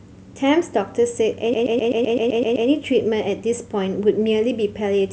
Tam's doctor said any treatment at this point would merely be palliative